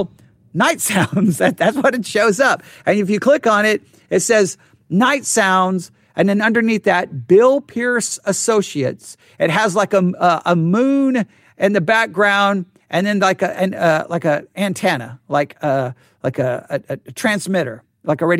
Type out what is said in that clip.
night sounds. that, that's what it shows up. And if you click on it, it says night sounds and then underneath that Bill Pearce Associates. It has like a a, a moon in the background and then like a an, uh, like a antenna, like a uh, like a, a, a transmitter, like a radio